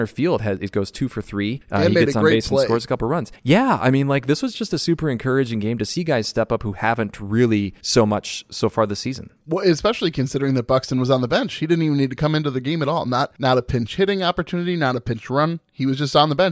field has it goes two for three. Uh, he gets on base play. and scores a couple runs. Yeah, I mean like this was just a super encouraging game to see guys step up who haven't really so much so far this season. Well, especially considering that Buxton was on the bench, he didn't even need to come into the game at all. Not not a pinch hitting opportunity, not a pinch run. He was just on the bench